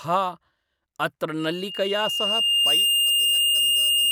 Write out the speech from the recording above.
हा अत्र नल्लिकया सह पैप् अपि नष्टं जातम्